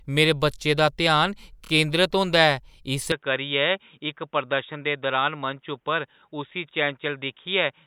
मेरे बच्चे दा ध्यान केंदरत होंदा ऐ, इस करियै इक प्रदर्शन दे दुरान मंच उप्पर उस्सी चैंचल दिक्खियै